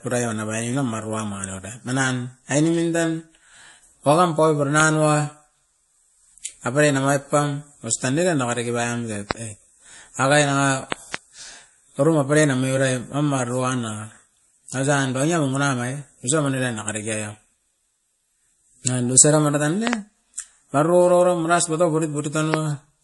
puraio nabai nam maruwa mariore, manan ainemin dan waram paup pura narua aveu na aveu pan ostan nika nanga dake pan roit e. Akain nanga puruma puroi na meuroi amaruana ostan paniau imuna nai osa mani no dake dake ap. Nain doseram mate kain e, paruo rorom ras bate borit borit tan nanga